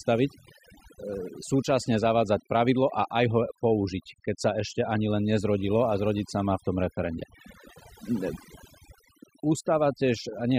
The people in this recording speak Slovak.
predstaviť e, súčasne zavádzať pravidlo a aj ho použiť, keď sa ešte ani len nezrodilo a zrodiť sa má v tom referende Ústava tiež, a nie